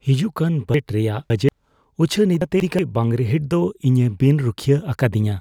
ᱦᱤᱡᱩᱜᱠᱟᱱ budget ᱨᱮᱭᱟᱜ ᱩᱪᱷᱟᱹᱱ ᱤᱫᱤᱠᱟᱛᱮ ᱵᱟᱝ ᱨᱤᱦᱤᱴ ᱫᱚ ᱤᱧᱮ ᱵᱤᱱ ᱨᱩᱠᱷᱤᱭᱟᱹ ᱟᱠᱟᱫᱤᱧᱟ ᱾